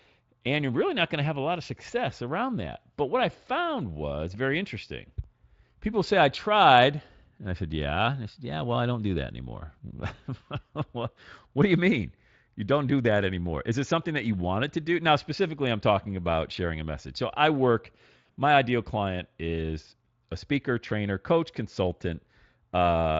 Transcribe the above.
and you're really not going to have a lot of success around that. But what I found was very interesting. People say, I tried, and I said, Yeah. And I said, Yeah, well, I don't do that anymore. what do you mean? You don't do that anymore. Is it something that you wanted to do? Now, specifically, I'm talking about sharing a message. So I work, my ideal client is a speaker, trainer, coach, consultant, uh,